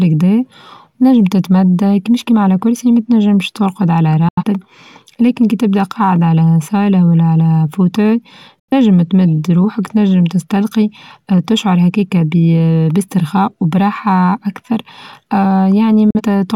للأقدام رچلك بتمدد مش كيم على كرسى ميت نچم بيش ترقد على راحتك ولكن كي تبدا قاعد على صالة ولا على فوتيه تنچم تمد روحك تنچم تستلقي تشعر هاكا بإسترخاء وبراحة أكثر يعني متى